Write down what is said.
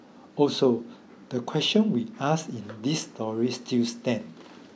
also the questions we asked in this story still stand